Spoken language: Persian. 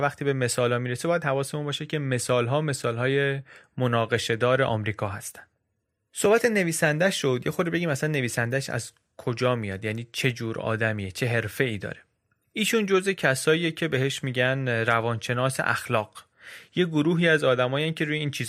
وقتی به مثال ها میرسه باید حواسمون باشه که مثال ها مثال های مناقشه دار آمریکا هستن صحبت نویسنده شد یه خود بگیم مثلا نویسندش از کجا میاد یعنی چه جور آدمیه چه حرفه ای داره ایشون جزء کساییه که بهش میگن روانشناس اخلاق یه گروهی از آدمایی که روی این چیزا